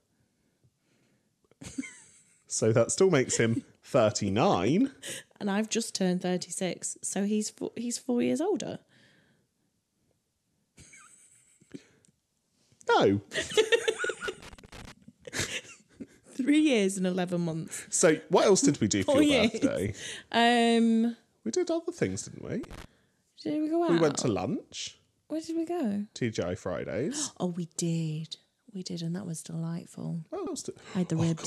so that still makes him thirty-nine. And I've just turned thirty-six, so he's four, he's four years older. No. three years and 11 months. So, what else did we do for your years. birthday? Um, we did other things, didn't we? Did we go out? We went to lunch. Where did we go? TGI Fridays. Oh, we did. We did, and that was delightful. What else? I had the oh, ribs.